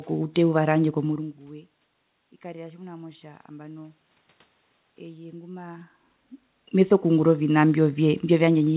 okuuta eyuva randje komurunguwe ikarira tjina motja nambano eye onguma meso kungura ovina imbyovye imbi ovyandje handje